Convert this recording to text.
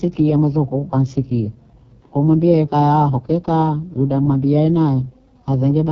kansikia mwizukuu kansikia, kumwambia eka yaho keka yuda nimwambie ye naye azenge